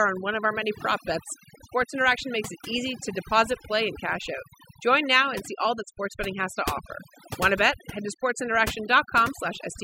on one of our many prop bets. Sports Interaction makes it easy to deposit, play, and cash out. Join now and see all that sports betting has to offer. Want to bet? Head to sportsinteraction.com slash